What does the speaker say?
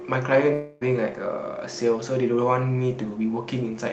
my client having like a sale so they don't want me to be working inside the